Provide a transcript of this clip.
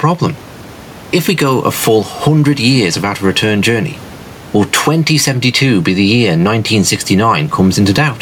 problem? If we go a full 100 years of of return journey, will 2072 be the year 1969 comes into doubt?